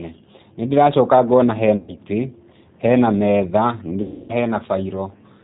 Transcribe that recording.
Nĩndĩracoka ngona hena itĩ, hena metha, nĩndĩrona hena bairo